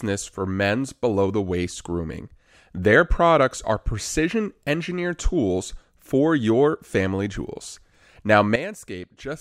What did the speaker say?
business for men's below the waist grooming. Their products are precision engineered tools for your family jewels. Now, Manscaped just